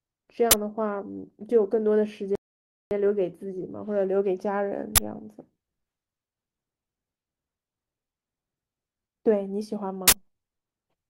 这样的话嗯就有更多的时间留给自己嘛，或者留给家人这样子。对，你喜欢吗？